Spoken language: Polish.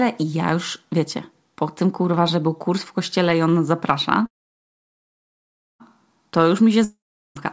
i ja już, wiecie, po tym kurwa, że był kurs w kościele i on nas zaprasza, to już mi się lampka.